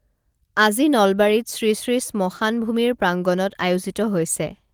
আজি নলবাৰীত শ্ৰীশ্ৰী শ্মশান ভূমিৰ প্ৰাংগণত আয়োজিত হৈছে